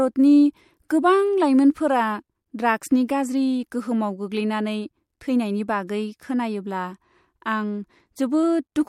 भारतनि गोबां लायमोनफोरा ड्राग्सनि गाज्रि गोहोमाव गोग्लैनायनै थैनायनि बागै खोनायोब्ला आं जोबोद